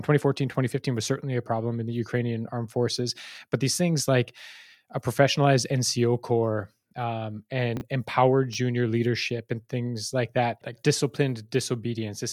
2014, 2015 was certainly a problem in the Ukrainian armed forces. But these things like a professionalized NCO corps, um, and empowered junior leadership and things like that, like disciplined disobedience. This